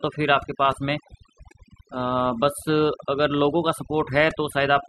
तो फिर आपके पास में अ, बस अगर लोगों का सपोर्ट है तो शायद आप